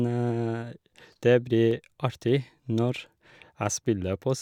det blir artig når jeg spiller på